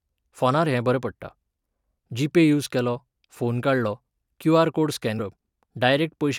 फोनार हें बरें पडटा. जीपे यूज केलो, फोन काडलो, क्यूआर कोड स्कॅन करप, डायरेक्ट पयशे